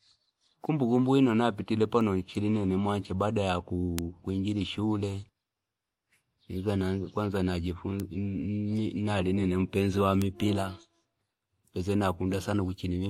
Kumbukumbu inanapitile pano inchili ene mwanche ibada ya kuingila ishule niza nalinene mpenzi wa mipira napezile nakunda sana kuchina